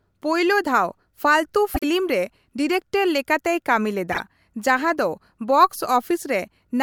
ᱯᱳᱭᱞᱳ ᱫᱷᱟᱣ ᱯᱷᱟᱞᱛᱩ ᱯᱷᱤᱞᱤᱢ ᱨᱮ ᱰᱤᱨᱮᱠᱴᱚᱨ ᱞᱮᱠᱟᱛᱮᱭ ᱠᱟ.ᱢᱤ ᱞᱮᱫᱟ ᱾ ᱡᱟᱦᱟᱸᱫᱚ ᱵᱚᱠᱥ ᱚᱯᱷᱤᱥ ᱨᱮ